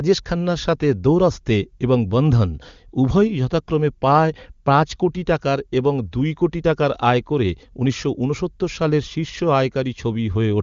রাজেশ খান্নার সাথে ‘দো রাস্তে’ এবং ‘বন্ধন’, উভয়ই যথাক্রমে প্রায় পাঁচ কোটি টাকার এবং দুই কোটি টাকার আয় করে উনিশশো ঊনসত্তর সালের শীর্ষ আয়কারী ছবি হয়ে